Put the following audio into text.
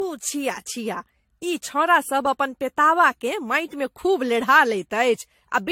छिया छिया। ई छौंड़ासब अपन पेताबाकेँ माटिमे खूब लेढ़ा लैत अछि आ